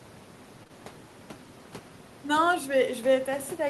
Non, je vais, je vais être assez